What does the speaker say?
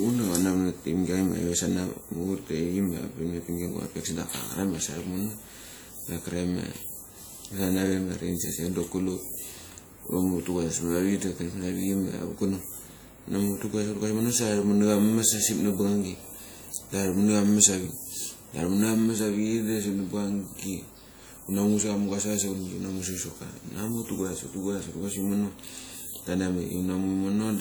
hutane hura team igia na vuk, ma hut feirik ma, hura teamgi ma guapex da kraik ma saremono da kre ma, gta nave ma ranges. Doki kulehut, kulehut ma hutugus hunana avichei da glemna nania vichie vaekuneng. Hunamu hutugus tugas sa ta chuman na mesmes sa sip na bungangi ta chumun nama mesmes avik, ta chumun nama mesmes do sip na bungi. Hunam sa amungas save saugi, hunamu sa soccer, hunamu hutugas, hutugas im ono, ta na mechik, hunami imono